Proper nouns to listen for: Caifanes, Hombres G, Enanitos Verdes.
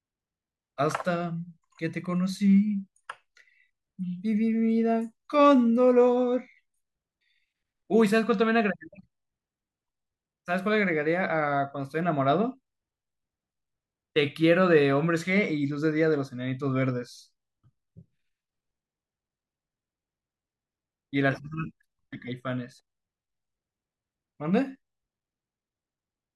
Hasta que te conocí, viví mi vida con dolor. Uy, ¿sabes cuál también agregaría? ¿Sabes cuál agregaría a cuando estoy enamorado? Te quiero de Hombres G y Luz de Día de los Enanitos Verdes. Y el Arsenal de Caifanes. ¿Mande?